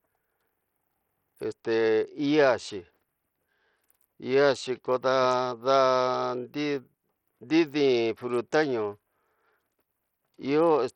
ete, iyaxi, iyaxi, ko dada ndi disi nxu ñu yo